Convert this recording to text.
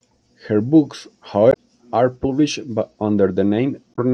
Her books, however, are published under the name Morna